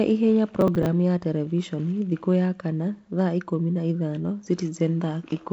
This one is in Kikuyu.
ihenya programu ya televisheni thikũ ya kana thaa ikũmi na ithano Citizen thaa